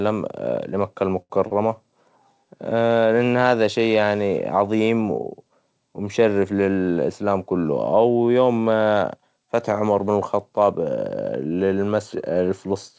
لمكة المكرمة, لأن هذا شي يعني, عظيم ومشرف للإسلام كله, أو يوم فتح عمر بن الخطاب للمسج- لفلسطين,